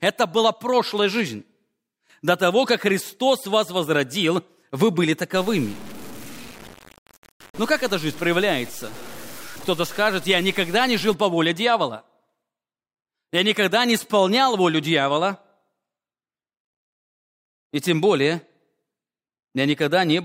это была прошлая жизнь. До того, как Христос вас возродил, вы были таковыми – но ну как эта жизнь проявляется? Кто-то скажет, я никогда не жил по воле дьявола. Я никогда не исполнял волю дьявола. И тем более, я никогда не